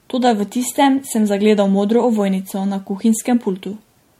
Toda v tistem sem zagledal modro ovojnico na kuhinjskem pultu,